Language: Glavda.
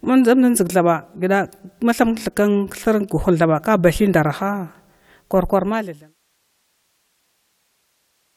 ma dʒam nda dʒgthaba matham kna thug kguhum thaba ka batha indaraha kwar kwar mathabitha nusgbi, inwa kumbagnumd